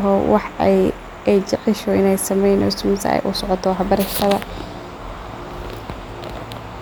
in ay jogto wax ay jeceshaho ay sameyneso mise ay usocoto waxbarashada.